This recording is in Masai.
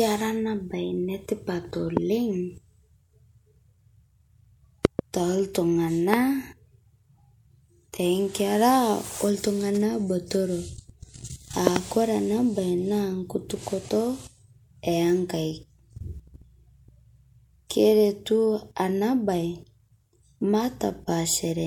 Kera ana bai netipat oleng' toltung'ana tenkera oltung'ana botoro aakore ana bai naa nkutukoto enkaik keretu ana bai matapashare